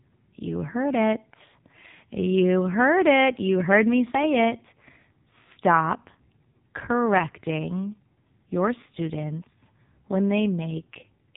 You heard it. You heard it. You heard me say it. Stop correcting your students' when they make